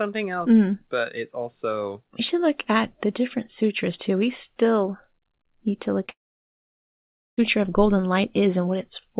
something else, mm. but it also we should look at the different sutras too. We still need to look sutra of golden light is and what it's for.